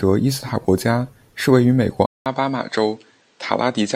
德伊斯塔博加是位于美国阿拉巴马州塔拉迪加